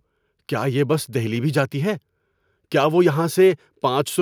کیا یہ بس دہلی بھی جاتی ہے؟ کیا وہ یہاں سے پانچ سو